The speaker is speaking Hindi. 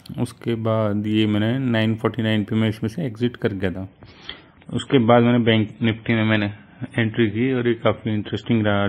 उसके बाद ये मैंने नाइन फोर्टी नाइन पे मैं इसमें से एग्ज़िट कर गया था उसके बाद मैंने बैंक निफ्टी में मैंने एंट्री की और ये काफ़ी इंटरेस्टिंग रहा